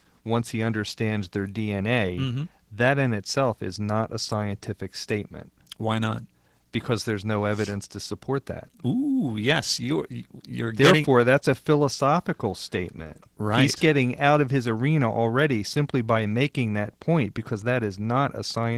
once he understands their DNA, mm-hmm. that in itself is not a scientific statement. Why not? because there's no evidence to support that. Ooh, yes, you're you're Therefore, getting... that's a philosophical statement. Right. He's getting out of his arena already simply by making that point because that is not a